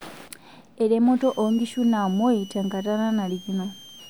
Eremoto oonkishu naamuoiy tenkata nanarikino.